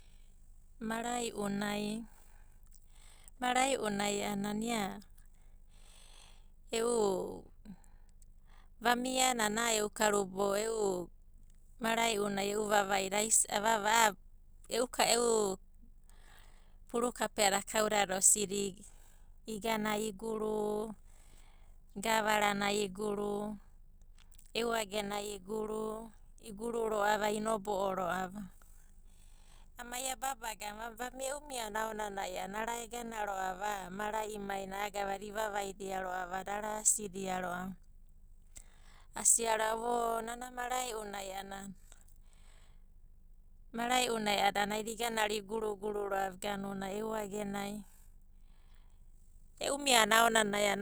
Mara'i'una a'anana ia e'u vamia a'ana a'a e'u karubou, e'u mara'i'una e'u vavaida a'a e'u puru kapeada kaudada osidi igana iguru, gavaranai iguru, e'u agenai iguru ro'ava, inobo'o ro'ava. Amai a babaga a'ana vamia, e'u miana aonanai aonanai a'ana ara egana ro'ava a'a mara'imainai a'a gavada ivavaida ro'ava, asiaro'ava o nana mara'i'unai a'ana mara'i'unai a'ana naida igana ro'ava iguruguru ro'ava eu agenai. E'u miana aonanai